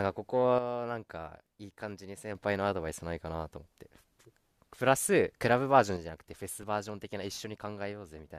んかここはなんかいい感じに先輩のアドバイスないかなと思って。プラス、クラブバージョンじゃなくてフェスバージョン的な一緒に考えようぜみた